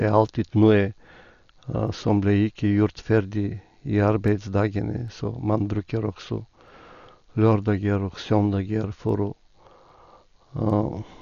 er alltid noe som ble ikke gjort ferdig i arbeidsdagene, så man bruker også lørdager og søndager for å